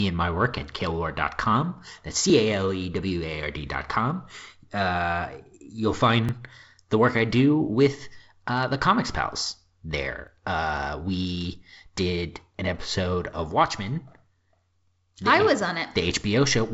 and my work at caleward.com. That's C A L E W A R D.com. Uh, you'll find the work I do with uh, the Comics Pals there. Uh, we did an episode of Watchmen. I was on it. The HBO show.